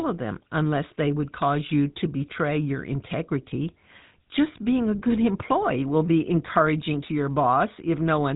them unless they would cause you to betray your integrity. Just being a good employee will be encouraging to your boss, if no one